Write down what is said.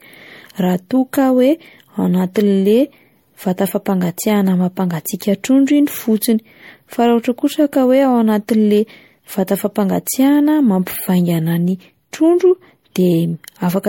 raha toa ka hoe ao anatin'le vata fampangatsiahana mampangatsiaka trondro iny fotsiny, fa raha ohatra kosa ka hoe ao anatin'le vata fampangatsiahana mampivaingana ny trondro de afaka